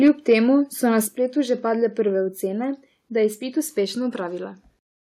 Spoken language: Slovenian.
Kljub temu so na spletu že padle prve ocene, da je izpit uspešno opravila.